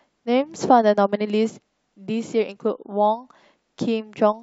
names found in the nominees' list this year include Wong Kin Jong